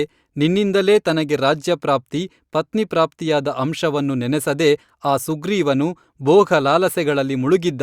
ನಿನ್ನಿಂದಲೇ ತನಗೇ ರಾಜ್ಯಪ್ರಾಪ್ತಿ ಪತ್ನಿಪ್ರಾಪ್ತಿಯಾದ ಅಂಶವನ್ನು ನೆನೆಸದೆ ಆ ಸುಗ್ರೀವನು ಭೋಗಲಾಲಸೆಗಳಲ್ಲಿ ಮುಳುಗಿದ್ದಾನೆ